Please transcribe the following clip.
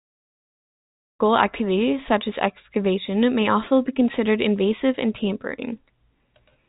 Any archaeological activity, such as excavation, may also be considered invasive and tampering.